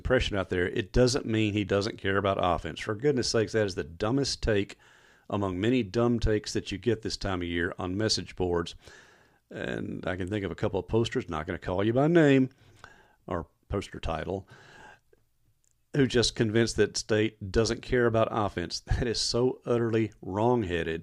misimpression out there. It doesn't mean he doesn't care about offense. For goodness sakes, that is the dumbest take among many dumb takes that you get this time of year on message boards. And I can think of a couple of posters, not going to call you by name or poster title, who just convinced that state doesn't care about offense. That is so utterly wrongheaded.